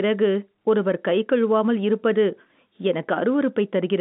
பிறகு ஒருவர் கை கழுவாமல் இருப்பது எனக்கு அருவருப்பைத் தருகிறது.